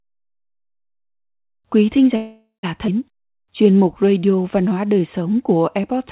Quý thính giả thân mến, chuyên mục Radio Văn hóa Đời Sống của Epoch